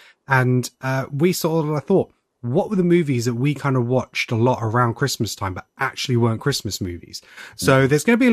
And uh, we sort of thought, what were the movies that we kind of watched a lot around Christmas time, but actually weren't Christmas movies. So mm. there's going to be a